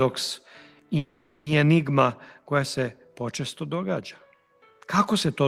i enigma koja se počesto događa. Kako se to